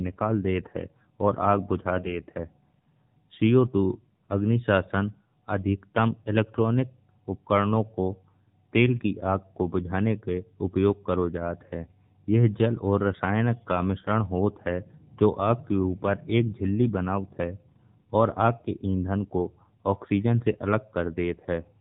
निकाल देत है और आग बुझा देत है। सी ओ टू अग्निशमन अधिकतम इलेक्ट्रॉनिक उपकरणों को तेल की आग को बुझाने के उपयोग करो जात है। यह जल और रासायनिक को मिलाकर होत है, जो आग के ऊपर एक झिल्ली बनौत है और आग के ईंधन को ऑक्सीजन से अलग कर देत है।